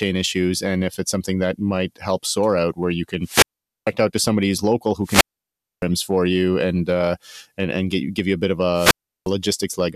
chain issues, and if it's something that might help Soar out, where you can out to somebody who's local who rims for you and uh, and and get give you a bit of a logistics leg